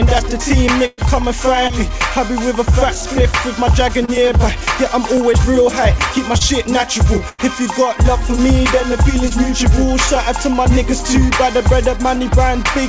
that's the team, nigga, come and find me. I be with a fat spliff with my dragon nearby. Yeah, I'm always real high, keep my shit natural. If you got love for me, then the feeling's mutual. Shout out to my niggas too, by the bread of money, brand big